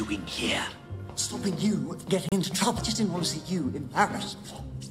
doing here? Stopping you getting into trouble. I just didn't want to see you embarrassed.